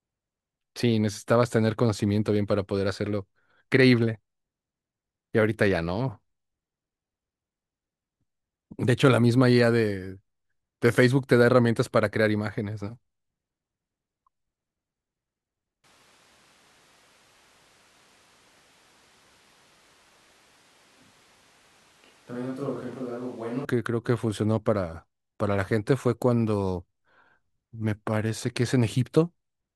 Sí, necesitabas tener conocimiento bien para poder hacerlo creíble. Y ahorita ya no. De hecho, la misma IA de, de Facebook te da herramientas para crear imágenes, ¿no? También otro ejemplo de algo bueno que creo que funcionó para, para la gente fue cuando, me parece que es en Egipto